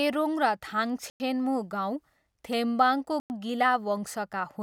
चेरोङ र ताङ्छेन्मू गाउँ थेम्बाङको गिला वंशका